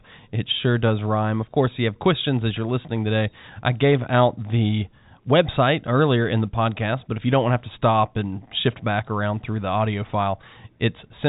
it sure does rhyme. Of course, if you have questions as you're listening today, I gave out the website earlier in the podcast, but if you don't want to have to stop and shift back around through the audio file, it's